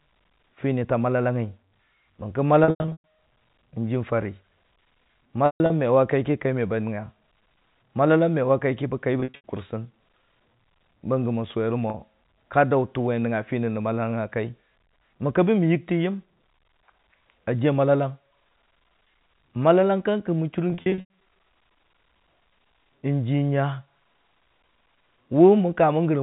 fini ta malalang nji, barki malalang ji fara malalang me wa kai ki kai me ba nangnga, malalang me wa kai ki kai ba chii kursan, bang man suwe ra mo ka dautan we nan nangnga fini nan malalanga kai, man kabi man yagtan yam a jiya malalang, malalang kang ka man chura ke n'ji nya wu man ka man gara